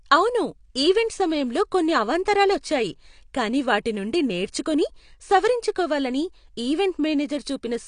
అవును, ఈవెంట్ సమయంలో కొన్ని అవాంతరాలు వచ్చాయి. కానీ వాటి నుండి నేర్చుకుని, సవరించుకోవాలని ఈవెంట్ మేనేజర్ చూపిన